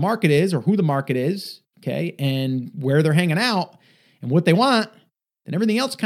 market is or who the market is, okay, and where they're hanging out and what they want, then everything else kind